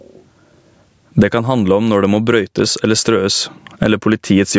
Det kan handle om når det må brøytes eller strøes, eller politiets